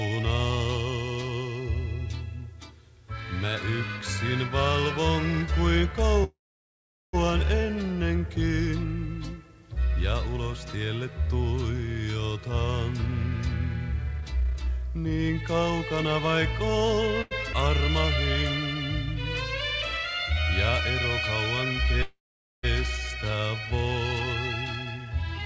ikkunaan. Mä yksin valvon kulkui kauan ennenkin ja ulos tielle tuijotan. Niin kaukana vai ootkin armahin, ja ero kauan kestää voi.